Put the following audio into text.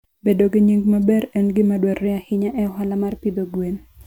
Bedo gi nying' maber en gima dwarore ahinya e ohala mar pidho gwen.